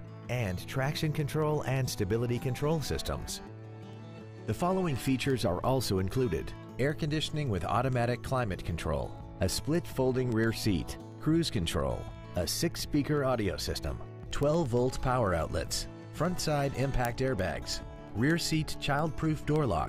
and traction control and stability control systems. The following features are also included. Air conditioning with automatic climate control, a split folding rear seat, cruise control, a six-speaker audio system, 12-volt power outlets, front side impact airbags, rear seat child-proof door locks,